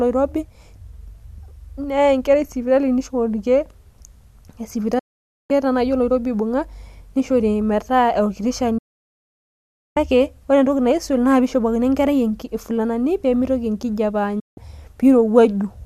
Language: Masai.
oloirobi neyai enkerai sipitali nishori irkeek lesipitali ekeeta naaji oloirobo oibung'a nishori olshani kake ore entoki naaisul naa pishopokini enkerai inkilani nairowua pee irowuaju .